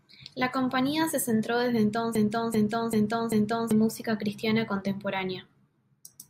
La compañía se centró desde entonces música cristiana contemporánea.